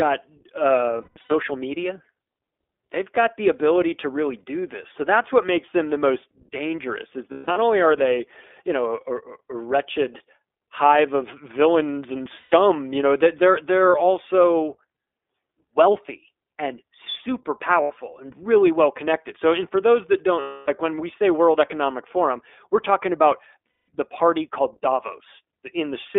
got um, social media. They've got the ability to really do this. So that's what makes them the most dangerous is that not only are they, you know, a, a wretched hive of villains and scum, you know, that they're they're also wealthy and super powerful and really well connected. So, and for those that don't like when we say World Economic Forum, we're talking about the party called Davos in the